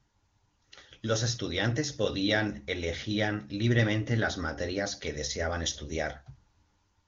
Los estudiantes podían elegían libremente las materias que deseaban estudiar.